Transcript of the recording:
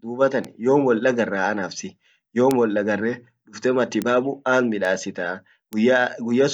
dubattan yom wol dagarraa anaf sit yom wol dagarre dufte matibabu ant midasitaa guya